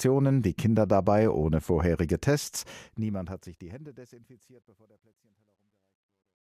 Infektionen, die Kinder dabei, ohne vorherige Tests. Niemand hat sich die Hände desinfiziert, bevor der Plätzchenteller rumgereicht wurde.